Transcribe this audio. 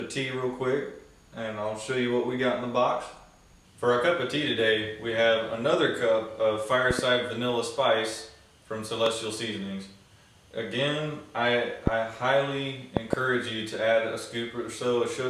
of tea real quick and I'll show you what we got in the box. For our cup of tea today, we have another cup of Fireside Vanilla Spice from Celestial Seasonings. Again, I, I highly encourage you to add a scoop or so of